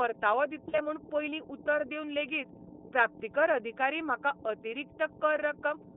परतावो दितले म्हूण पयलीं उतर दिवन लेगीत प्राप्तीकर अधिकारी म्हाका अतिरिक्त कर रक्कम